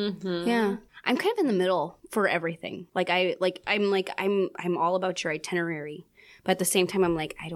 Mm-hmm. Yeah, I'm kind of in the middle for everything. Like I like I'm like I'm I'm all about your itinerary, but at the same time I'm like I